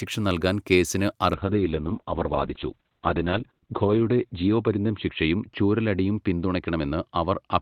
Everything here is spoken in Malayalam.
നൽകാൻ കേസിന് അർഹതയില്ലെന്നും അവർ വാദിച്ചു, അതിനാൽ ഖോയുടെ ജീവപര്യന്തം ശിക്ഷയും ചൂരലടിയും പിന്തുണയ്ക്കണമെന്ന് അവർ